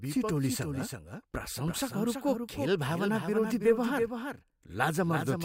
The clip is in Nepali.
विपक्षी टोलीसँग प्रशंसकहरूको खेलभावना विरोधी व्यवहार लाजमर्दो